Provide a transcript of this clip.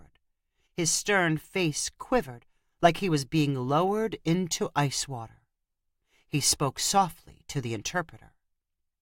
His stern face quivered like he was being lowered into ice water. He spoke softly to the interpreter.